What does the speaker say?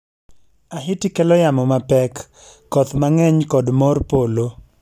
Ahiti kelo yamo mapek, koth mang'eny kod mor polo.